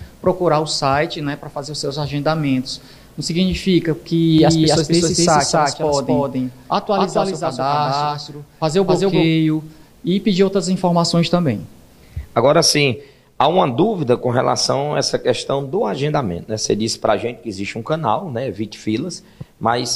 procurar o site né, para fazer os seus agendamentos. Não significa que as pessoas desse site elas podem atualizar o seu cadastro, fazer o bloqueio e pedir outras informações também. Agora sim, há uma dúvida com relação a essa questão do agendamento. Né? Você disse para a gente que existe um canal, né, Filas, mas